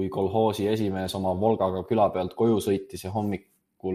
kui kolhoosi esimees oma Volgaga külapeolt koju sõitis ja hommikul